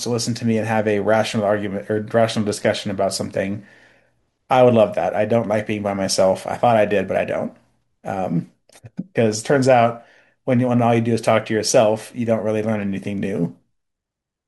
to listen to me and have a rational argument or rational discussion about something, I would love that. I don't like being by myself. I thought I did, but I don't. Um, because it turns out when you, when all you do is talk to yourself, you don't really learn anything new.